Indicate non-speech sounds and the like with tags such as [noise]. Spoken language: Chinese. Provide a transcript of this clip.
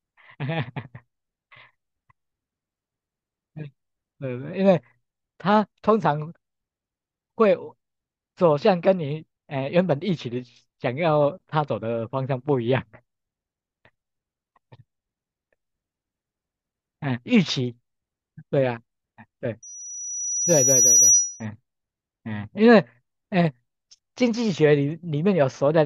[laughs] 对，因为他通常会走向跟你呃原本预期的想要他走的方向不一样，[laughs] 嗯，预期，对啊，对对对对对，嗯嗯，因为哎，经济学里里面有所谓的